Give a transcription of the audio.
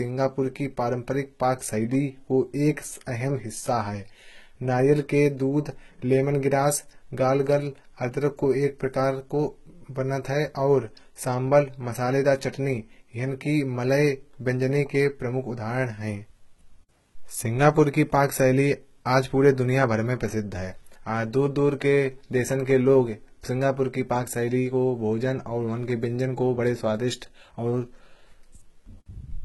सिंगापुर की पारंपरिक पक शैली का एक अहम हिस्सा है। नारियल के दूध, लेमन ग्रास, गालांगल, और अदरक का इस्तेमाल किया जाता है। और सांबल मसाले और चटनी इनकी मलय व्यंजन के प्रमुख उदाहरण हैं। सिंगापुर की पक शैली आज पूरे दुनिया भर में प्रसिद्ध है। दूर दूर के देशों के लोग सिंगापुर की पक शैली के भोजन। और उनके व्यंजनों को बड़े स्वाद के साथ पसंद करते हैं।